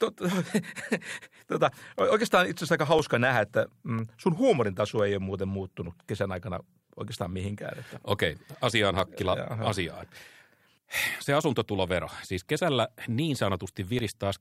Tota, tota oikeastaan itse asiassa aika hauska nähdä, että mm, sun huumorin taso ei ole muuten muuttunut kesän aikana oikeastaan mihinkään. Että. Okei, asiaan Hakkila, ja, asiaan. Se asuntotulovero. Siis kesällä niin sanotusti viristää